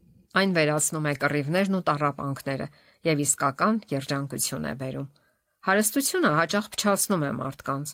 Այն վերացնում է կռիվներն ու տարապանքները եւ իսկական երջանկություն է բերում։ Հարստությունը հաճախ փչացնում է մարդկանց